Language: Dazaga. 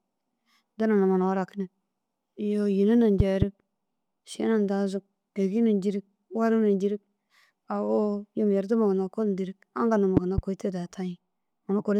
dina numa na furakinig. Iyoo yîna na ncerig ši na nazig êgina ncirig wori na ncirig. Awu yim yerdima ginna ekol nterig aŋkal numa ginna kôi te daha tayi. Ini kuiri